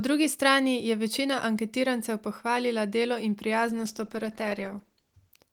drugi strani je večina anketirancev pohvalila delo in prijaznost operaterjev.